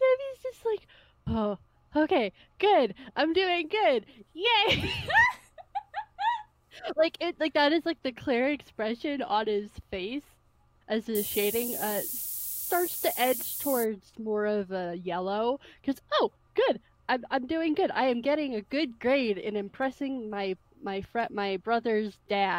he's just like, oh, okay, good. I'm doing good. Yay! like it like that is like the clear expression on his face as the shading uh starts to edge towards more of a yellow cuz oh, good. I'm I'm doing good. I am getting a good grade in impressing my my friend my brother's dad